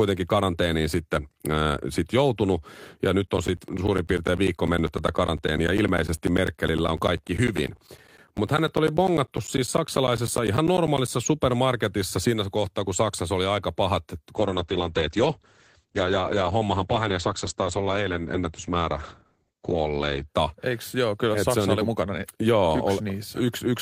kuitenkin karanteeniin sitten ää, sit joutunut. Ja nyt on sitten suurin piirtein viikko mennyt tätä karanteenia. Ilmeisesti Merkelillä on kaikki hyvin. Mutta hänet oli bongattu siis saksalaisessa ihan normaalissa supermarketissa siinä kohtaa, kun Saksassa oli aika pahat koronatilanteet jo. Ja, ja, ja hommahan pahenee. Saksassa taisi olla eilen ennätysmäärä kuolleita. Eiks, joo, kyllä Et Saksa oli niinku, mukana, niin joo, yksi ol, niissä. Yksi, yksi